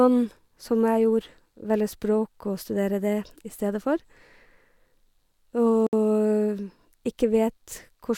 man, som jeg gjorde, velger språk og studerer dét i stedet for, og ikke vet kossen